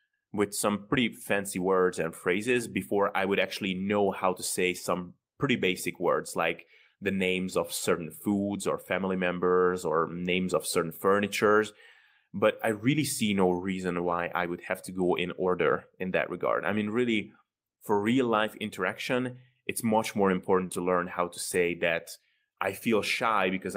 with some pretty fancy words and phrases before I would actually know how to say some pretty basic words like the names of certain foods or family members or names of certain furnitures but I really see no reason why I would have to go in order in that regard. I mean, really, for real life interaction, it's much more important to learn how to say that I feel shy because